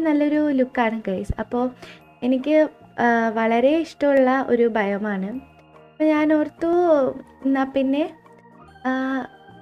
നല്ലൊരു ലുക്കാണ് ഗൈസ് അപ്പോൾ എനിക്ക് വളരെ ഇഷ്ടമുള്ള ഒരു ഭയമാണ് അപ്പോൾ ഞാൻ ഓർത്തു എന്നാൽ പിന്നെ